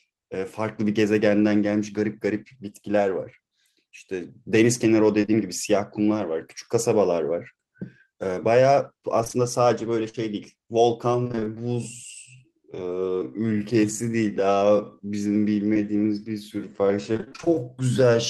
e, farklı bir gezegenden gelmiş garip garip bitkiler var. İşte deniz kenarı o dediğim gibi siyah kumlar var, küçük kasabalar var. Ee, bayağı aslında sadece böyle şey değil, volkan ve buz e, ülkesi değil. Daha bizim bilmediğimiz bir sürü farklı şey var. Çok güzel